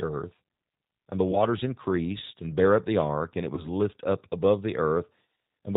earth, and the waters increased and bare up the ark, and it lift up above the earth. And the